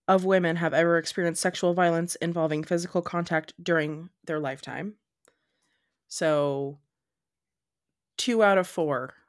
of women have ever experienced sexual violence involving physical contact during their lifetime. So two out of four